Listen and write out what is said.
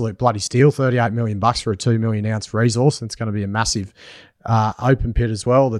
bloody steal, 38 million bucks for a 2 million ounce resource. It's going to be a massive uh, open pit as well. That's